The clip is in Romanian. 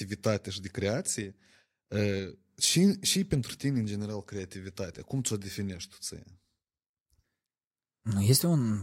creativitate și de creație, și, și pentru tine, în general, creativitatea, cum ți-o definești tu ție? Este un